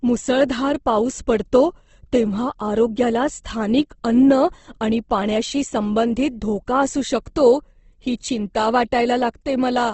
मुसळधार पाऊस पडतो तेव्हा आरोग्याला स्थानिक अन्न आणि पाण्याशी संबंधित धोका असू शकतो ही चिंता वाटायला लागते मला.